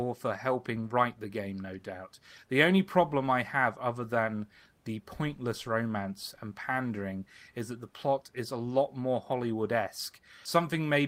author helping write the game, no doubt. The only problem I have, other than the pointless romance and pandering is that the plot is a lot more Hollywood esque. Something may